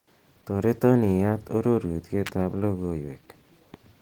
toreton iyat ororutyet at logoywek